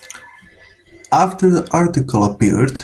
After the article appeared,